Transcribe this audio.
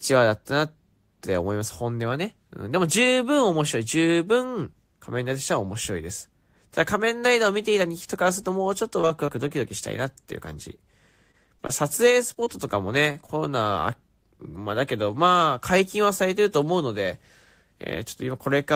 話だったなっって思います、本音はね。うん、でも十分面白い。十分、仮面ライダーとしては面白いです。ただ仮面ライダーを見ていたとからするともうちょっとワクワクドキドキしたいなっていう感じ。まあ、撮影スポットとかもね、コロナ、まあだけど、まあ解禁はされてると思うので、えー、ちょっと今これか